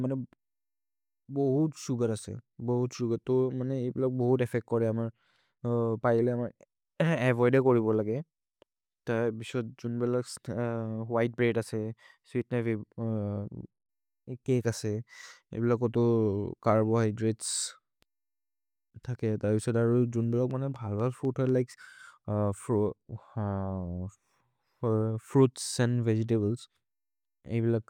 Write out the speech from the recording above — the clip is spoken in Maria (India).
बहुत् सुगर् असे, बहुत् सुगर्, तो जुम्बेलग् बहुत् एफ्फेच्त् करे। व्हिते ब्रेअद् असे जित्ते भि चके असे, चर्बोह्य्द्रतेस् असे। फ्रुइत्स् अन्द् वेगेतब्लेस् खओ असे। जुम्बेलग्